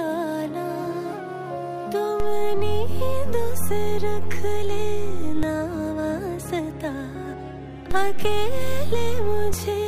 मिलाना तुम नींद से रख लेना वास्ता आके